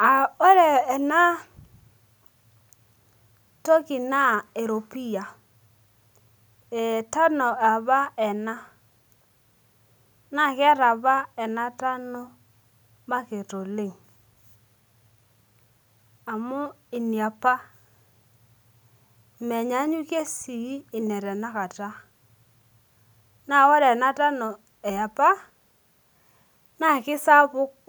Ore ena toki naa eropiyia. tano apa ena, naa keeta apa ena tano market oleng. amu eniapa. menyaanyukoe sii ena tenakata. naa ore ena tano yiapa naa kisapuk